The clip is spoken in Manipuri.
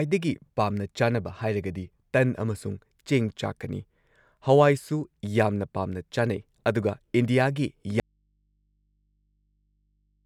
ꯈ꯭ꯋꯥꯏꯗꯒꯤ ꯄꯥꯝꯅ ꯆꯥꯅꯕ ꯍꯥꯏꯔꯒꯗꯤ ꯇꯟ ꯑꯃꯁꯨꯡ ꯆꯦꯡ ꯆꯥꯛꯀꯅꯤ ꯍꯋꯥꯏꯁꯨ ꯌꯥꯝꯅ ꯄꯥꯝꯅ ꯆꯥꯅꯩ ꯑꯗꯨꯒ ꯏꯟꯗꯤꯌꯥꯒꯤ ꯌꯥꯝꯅ ꯁꯤꯖꯤꯟꯅꯕ